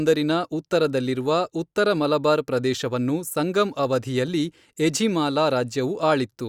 ಬಂದರಿನ ಉತ್ತರದಲ್ಲಿರುವ ಉತ್ತರ ಮಲಬಾರ್ ಪ್ರದೇಶವನ್ನು ಸಂಗಮ್ ಅವಧಿಯಲ್ಲಿ ಎಝಿಮಾಲಾ ರಾಜ್ಯವು ಆಳಿತ್ತು.